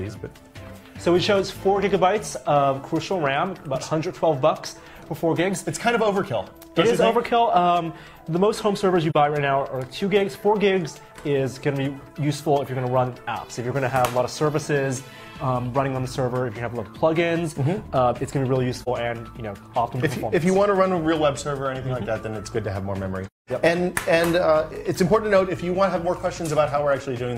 these, but so we chose four gigabytes of Crucial RAM, about 112 bucks for four gigs. It's kind of overkill. It is overkill. Um, the most home servers you buy right now are two gigs. Four gigs is going to be useful if you're going to run apps. If you're going to have a lot of services, um, running on the server. If you have a lot of plugins, mm-hmm. uh, it's going to be really useful and you know optimal if performance. You, if you want to run a real web server or anything mm-hmm. like that, then it's good to have more memory. Yep. And and uh, it's important to note if you want to have more questions about how we're actually doing